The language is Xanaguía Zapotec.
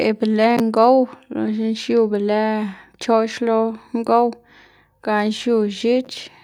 be lë ngow loxna xiu be lë pchoꞌx lo ngow gana xiu x̱ich,